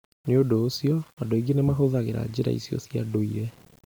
Nĩ ũndũ ũcio, andũ aingĩ nĩ mahũthagĩra njĩra icio cia ndũire.